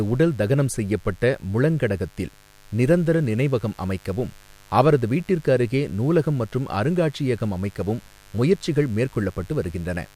உடல் தகனம் செய்யப்பட்ட முளங்கடகத்தில் நிரந்தர நினைவகம் அமைக்கவும், அவரது வீட்டிற்கு அருகே நூலகம் மற்றும் அருங்காட்சியகம் அமைக்கவும் முயற்சிகள் மேற்கொள்ளப்பட்டு வருகின்றன.